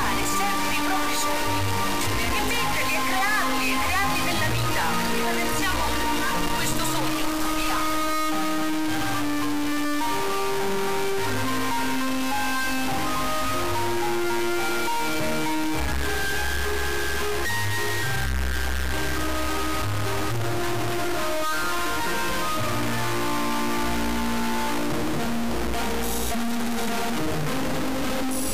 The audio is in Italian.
Yeah.